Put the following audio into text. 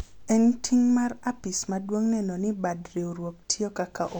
en ting' mar apis maduong' neno ni bad riwruok tiyo kaka